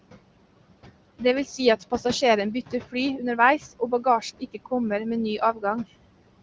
Det vil si at passasjeren bytter fly underveis og bagasjen ikke kommer med ny avgang.